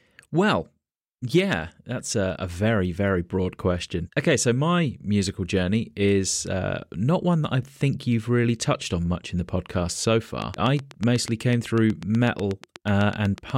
well, yeah, that's a, a, very, very broad question. Okay, so my musical journey is uh, not one that I think you've really touched on much in the podcast so far. I mostly came through metal uh, and